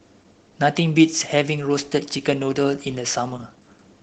nothing beats having Roasted Chicken Noodle in the summer